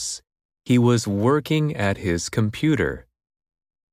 he was working at his computer